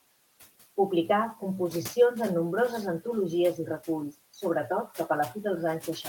Publicà composicions en nombroses antologies i reculls, sobretot cap a la fi dels anys